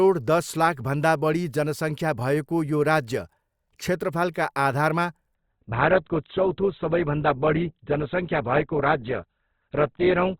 करोड दस लाखभन्दा बढी जनसङ्ख्या भएको यो राज्य क्षेत्रफलका आधारमा भारतको चौथो सबैभन्दा बढी जनसङख्या भएको राज्य र तेह्रौँ